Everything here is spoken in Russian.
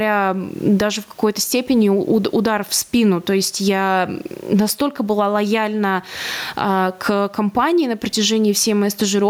говоря, даже в какой-то степени удар в спину. То есть я настолько была лояльна а, к компании на протяжении всей моей стажировки,